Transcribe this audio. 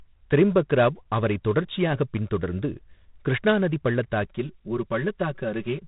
திரிம்பக்ராவ் அவரை தொடர்ச்சியாக பின்தொடர்ந்து, கிருஷ்ணா நதி பள்ளத்தாக்கில் ஒரு பள்ளத்தாக்கு அருகே